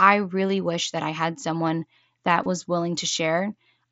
I really wish that I had someone that was willing to share.